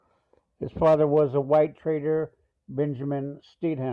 His father was a white trader, Benjamin Stidham.